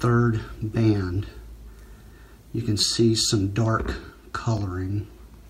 third band, you can see some dark coloring.